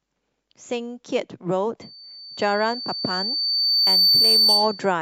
Seng Kiat Road Jalan Papan and Claymore Drive